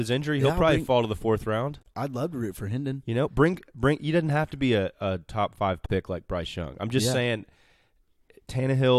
his injury. he'll probably bring, fall to the fourth round. I'd love to root for Hendon. You know, bring bring. You doesn't have to be a, a top five pick like Bryce Young. I'm just yeah. saying, Tannehill.